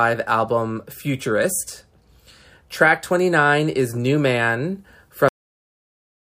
album Futurist. Track 29 is New Man from